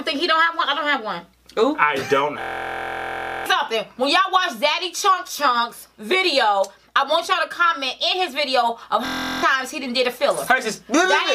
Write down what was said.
would think he don't have one. I don't have one. Ooh. I don't something. When y'all watch Zaddy Chunk Chunk's video, I want y'all to comment in his video of times he didn't did a filler. That is the